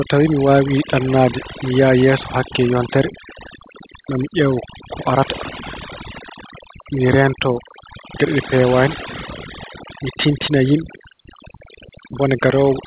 tawi mi waawii ɗannaade, mi yaha yeeso hakke yontere. Maa mi ƴeew ko arata. Mi reentoo geɗe ɗe peewaani. Mi tintina yimɓe bone garoowo